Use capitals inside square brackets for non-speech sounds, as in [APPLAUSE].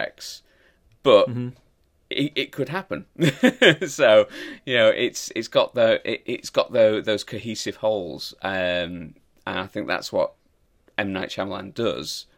Rex, but mm-hmm. it, it, could happen. [LAUGHS] so you know it's it's got the it, has got the, those cohesive holes, um, and I think that's what M Night Shyamalan does